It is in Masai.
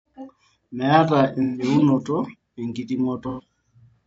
meeta enjeunoto enkitingoto